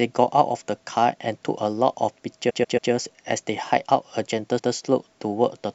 they got out of the car and took a lot of pictures as they hiked up a gentle slope toward the